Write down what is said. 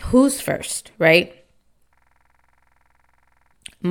Who's first, right? my